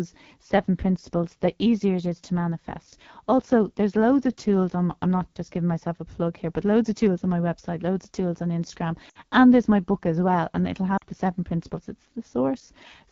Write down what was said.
seven principles, the easier it is to manifest. Also, there's loads of tools. I'm, I'm not just giving myself a plug here, but loads of tools on my website, loads of tools on Instagram. And there's my book as well, and it'll have the seven principles. It's the source.